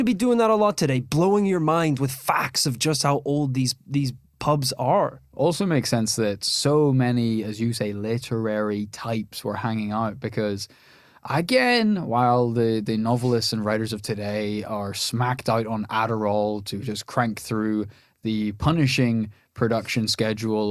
to be doing that a lot today, blowing your mind with facts of just how old these these pubs are. Also makes sense that so many, as you say, literary types were hanging out because again, while the, the novelists and writers of today are smacked out on Adderall to just crank through the punishing production schedule